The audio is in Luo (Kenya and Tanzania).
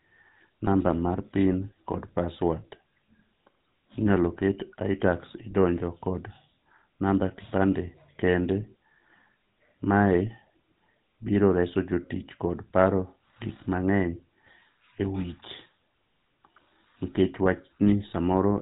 namb a mar pin kod password. Inyalo ket Itax idonje kod namba kipande kende mae biro reso jotich kod paro gik mangeny ewich nikech wach ni samoro